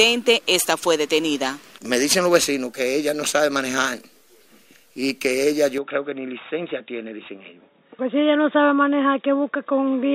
incidente, esta fue detenida. Me dicen los vecinos que ella no sabe manejar y que ella yo creo que ni licencia tiene, dicen ellos. Pues si ella no sabe manejar, que busque con guías